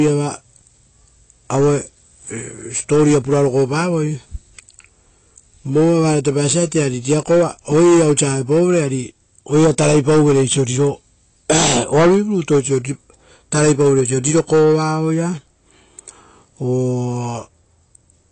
reoreoa purasa aueparai oisio; oia iria ousa auepau vere riakova iria ia tarai pauvere oisio eriro kovova? O